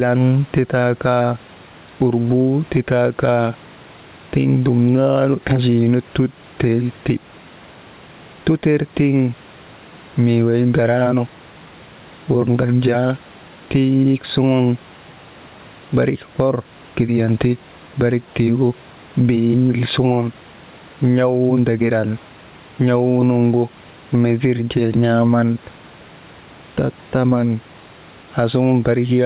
ilan ti taa kaa urbuu ti taa kaa, tiŋ dumnaanu enjii nu tuttee ti. Tuter tiŋ mii wey garaanu, wurŋan jaa tiik suŋun barik hor kidiyan ti, barik tii gu biil suŋun n̰awuu ndaŋiran, n̰awuunuŋgu meezir jee n̰aaman tattaman aasuŋun